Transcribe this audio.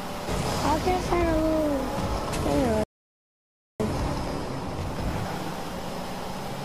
I can find a little... Anyway.